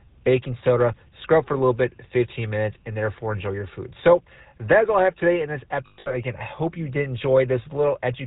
baking soda, scrub for a little bit, 15 minutes, and therefore enjoy your food. So that's all I have today in this episode. Again, I hope you did enjoy this little